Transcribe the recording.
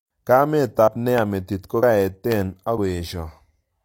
Kamet ab neya metit ko kaeten akoyesho